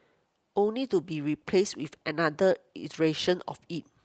only to be replaced with another iteration of it